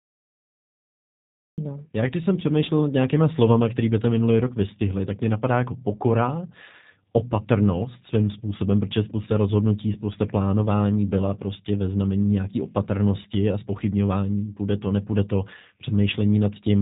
no. Já když jsem přemýšlel nad nějakýma slovama, který by tam minulý rok vystihly, tak mě napadá jako pokora, opatrnost svým způsobem, protože spousta rozhodnutí, spousta plánování byla prostě ve znamení nějaký opatrnosti a spochybňování, půjde to, nepůjde to, přemýšlení nad tím.